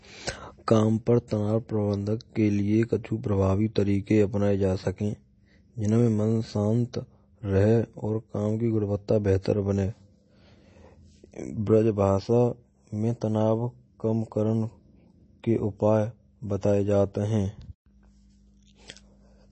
Kaam par tanav prabahndhan ke lie kachhu prabhaavee taarike apane ja sake Jinheme man shaant rahe aur kaam kee gunavatta behatar bane. Braj bhaasha mein tanav km karan ke upaay batae jaat hain.